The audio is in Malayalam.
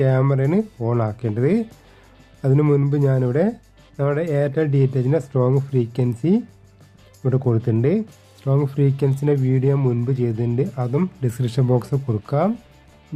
ക്യാമറയാണ് ഓൺ ആക്കേണ്ടത് അതിനു മുൻപ് ഞാനിവിടെ നമ്മുടെ Airtel D H strong frequency ഇവിടെ കൊടുത്തിട്ടുണ്ട് സ്ട്രോങ് ഫ്രീക്വൻസിൻ്റെ വീഡിയോ മുൻപ് ചെയ്തിട്ടുണ്ട് അതും ഡിസ്ക്രിപ്ഷൻ ബോക്സിൽ കൊടുക്കാം